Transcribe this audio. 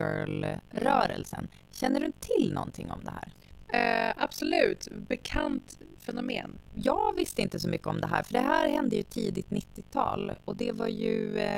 Girl-rörelsen. Mm. Känner du till någonting om det här? Eh, absolut, bekant fenomen. Jag visste inte så mycket om det här, för det här hände ju tidigt 90-tal och det var ju